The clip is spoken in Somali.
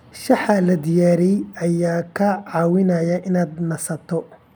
Shaaha la diyaariyey ayaa kaa caawinaya inaad nasato.